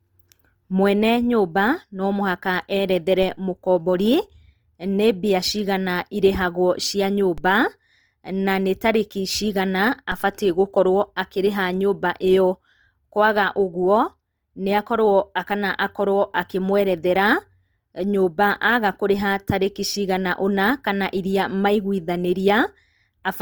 Mwene nyũmba no mũhaka erethere mũkombori, nĩ mbia cigana irĩhagwo cia nyũmba, na nĩ tarĩkĩ cigana abatiĩ gũkora akĩrĩha nyũmba ĩyo. Kwaga ũguo, nĩakorwo kana akorwo akĩmwerethera nyũmba aga kũrĩha tarĩkĩ cigana ũna kana iria maiguithanĩria